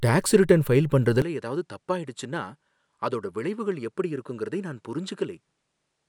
Tax return file பண்றதுல ஏதாவது தப்பாயிடுச்சுன்னா அதோட விளைவுகள் எப்படி இருக்குங்குறதை நான் புரிஞ்சுக்கலை.